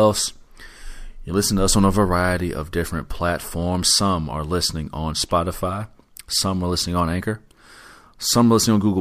else, you listen to us on a variety of different platforms. Some are listening on Spotify, some are listening on Anchor, some are listening on Google